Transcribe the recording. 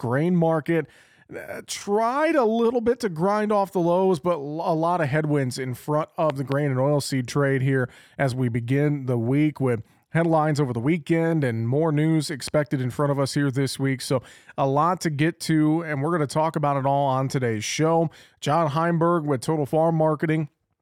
grain market tried a little bit to grind off the lows, but a lot of headwinds in front of the grain and oilseed trade here as we begin the week with headlines over the weekend and more news expected in front of us here this week. So, a lot to get to, and we're going to talk about it all on today's show. John Heinberg with Total Farm Marketing